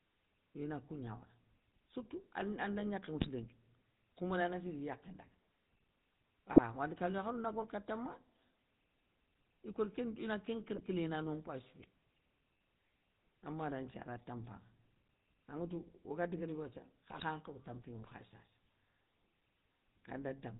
Yo ina kougna wara, sourtou ande, anda gnakhé ŋwoutou lénki, khoumbéné anati idi yakhé ndaga ahh wandi kalou yakharou na gor kata mah, ikor kén ina kén nkalkilé, ina non mpayi siri, ama da nthiara a tampanŋa, anŋetou oga degré bé wathia, khakha nkhaw tampi no khay sasa, khanda tamppi